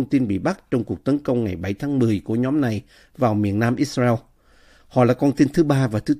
tin bị bắt trong cuộc tấn công ngày 7 tháng 10 của nhóm này vào miền nam Israel. Họ là con tin thứ ba và thứ